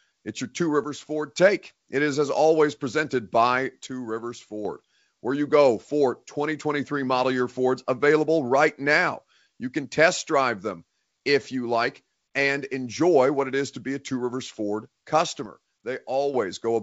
It's your Two Rivers Ford take. It is, as always, presented by Two Rivers Ford, where you go for 2023 model year Fords available right now. You can test drive them if you like and enjoy what it is to be a Two Rivers Ford customer. They always go